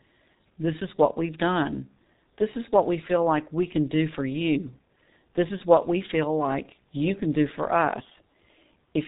This is what we've done. This is what we feel like we can do for you. This is what we feel like you can do for us. If